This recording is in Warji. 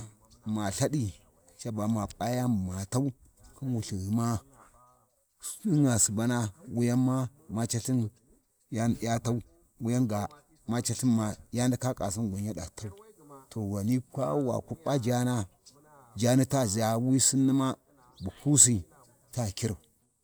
ma Lthaɗi caba ma p’a wuyani bu ma tau khin Wulthughuma, ɗingha Subana wuyan ma Calthin ya tau, Wuyanga mu Calthin ma ya ndaka ƙasin yaɗa lau, to kirau,